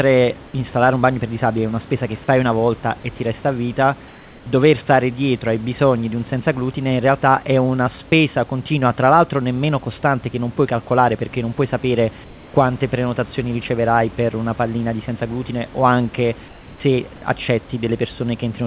installare un bagno per disabili è una spesa che fai una volta e ti resta a vita, dover stare dietro ai bisogni di un senza glutine in realtà è una spesa continua, tra l'altro nemmeno costante che non puoi calcolare perché non puoi sapere quante prenotazioni riceverai per una pallina di senza glutine o anche se accetti delle persone che entrino